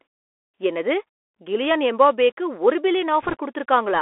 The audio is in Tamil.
என்னது கிலியான் எம்பாப்பேக்கு ஒரு பில்லியன் ஆஃபர் கொடுத்து இருக்காங்களா!